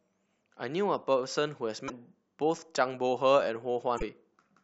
I knew a person who has both Zhang Bohe and Ho Wan Hui